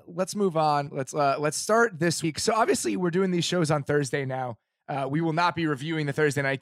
let's move on. Let's uh let's start this week. So obviously we're doing these shows on Thursday now. Uh, we will not be reviewing the Thursday night